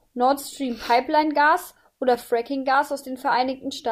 Nord-Stream-Pipeline-Gas oder Fracking-Gas aus den Vereinigten